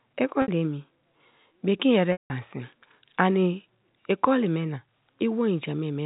ikolienii bekin erekan sim ani ikoli mena iwo inji a ame